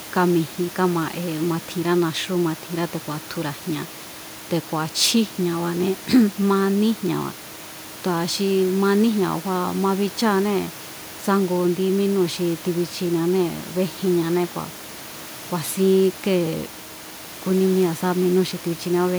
kámijin kama'e matjinrá naxú matjinrá te̱ku̱a̱ tjura̱ jña̱ te̱ku̱a̱ chjí jña̱ba̱ne̱ ma aní jña̱ba̱ te̱ku̱a̱ xi maaní jña̱ba̱ ma bicháanée̱ sa ngu indí mínúu̱ tibichinianée̱ béjinñanée̱ kua̱ ku̱a̱sin kée kúní mía̱ sá mínú xi tibichiniá